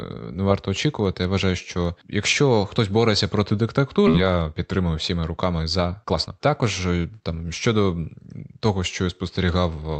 не варто очікувати. Я вважаю, що якщо хтось бореться проти диктатури, я підтримую всіма руками за класно. Також е, там щодо того, що я спостерігав